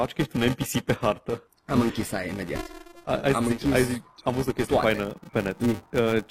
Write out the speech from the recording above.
că ești un NPC pe hartă. Am închis aia imediat. Ai am, zic, ai zic, am văzut o chestie toate. faină pe net. Mm.